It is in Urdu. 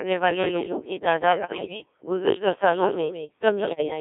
کرنے والے لوگوں کی تعداد میں گذشتہ سالوں میں کمی آئی